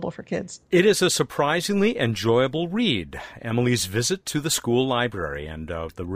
for kids. It is a surprisingly enjoyable read. Emily's visit to the school library and uh, the